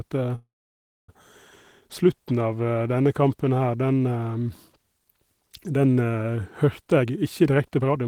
at slutten av denne kampen her, den den hørte jeg ikke direkte på radioen,